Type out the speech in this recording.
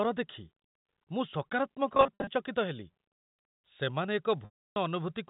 ଦେଖି ମୁଁ ସକାରାତ୍ମକ ଅର୍ଥରେ ଚକିତ ହେଲି, ସେମାନେ ଏକ ଅନୁଭୂତିକୁ